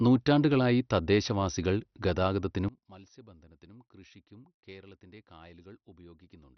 നൂറ്റാണ്ടുകളായി തദ്ദേശവാസികൾ ഗതാഗതത്തിനും മത്സ്യബന്ധനത്തിനും കൃഷിയ്ക്കും കേരളത്തിൻ്റെ കായലുകൾ ഉപയോഗിക്കുന്നുണ്ട്.